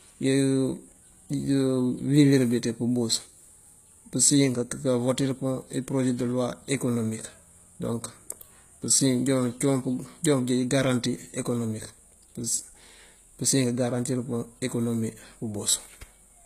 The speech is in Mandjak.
yee- yi biwinar bi ţipëbos pësiën kawoţir puŋ ipërose dëluwa ekonomik donk pësiën joon pëjej gáranti ekonomik pë-pësiën kagarantir puŋ ekonomi pëbos.